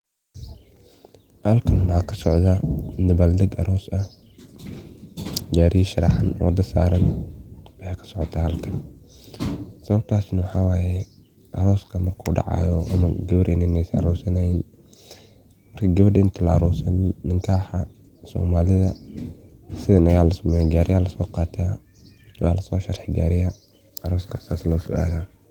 Halkan waxaa kasocdaa dabaal dag aroos ah, gaariya sharxan oo dad saaran ayaa kasocdaa halkan, intaas na mxaa waye arooska markuu dacaayo camal gawar iyo nin aay aroos galayiin, Gabadha inti la aroosin ninkaxa somaalida sidhan ayaa lasameeya gaariya ayaa lasoo qaata, waa laqurxiya gaariyaha arooska sidhaas losoo aada.